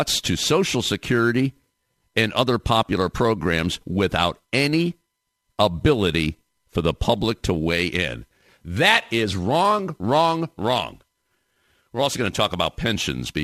cuts to Social Security and other popular programs without any ability for the public to weigh in. That is wrong, wrong, wrong. We're also going to talk about pensions